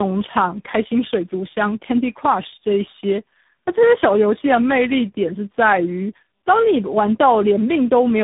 农场、开心水族箱、Candy Crush 这一些。那这些小游戏的魅力点是在于，当你玩到连命都没